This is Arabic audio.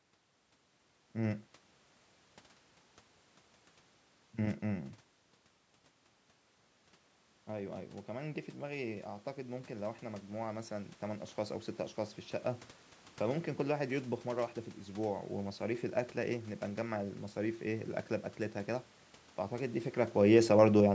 امم امم ايوه ايوه وكمان جه في دماغي اعتقد ممكن لو احنا مجموعة مثلا 8 اشخاص او 6 اشخاص في الشقة فممكن كل واحد يطبخ مرة واحدة في الاسبوع ومصاريف الاكلة ايه نبقى نجمع المصاريف ايه الاكلة باكلتها كده فاعتقد دي فكرة كويسة برضو يعني